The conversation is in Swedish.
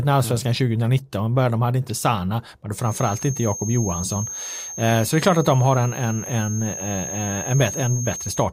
när mm. allsvenskan 2019 började. De hade inte Sana, men framförallt inte Jakob Johansson. Eh, så det är klart att de har en, en, en, eh, en, en bättre